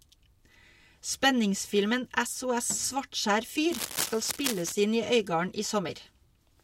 Spenningsfilmen "SOS - Svartskjær fyr" skal spilles inn i Øygarden i sommer.